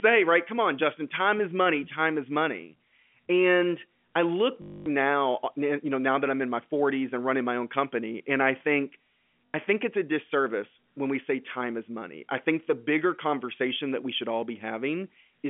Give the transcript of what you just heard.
say, "Right, come on, Justin, time is money. Time is money," and I look now, uh, you know, now that I'm in my 40s and running my own company, and I think, I think it's a disservice when we say time is money. I think the bigger conversation that we should all be having is